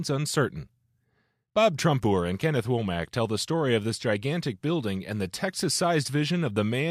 uncertain. Bob Trumpbour and Kenneth Womack tell the story of this gigantic building and the Texas sized vision of the man